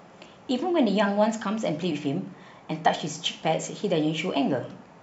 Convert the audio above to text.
even when the young ones come and play with him and touch his cheek pads he doesn't show anger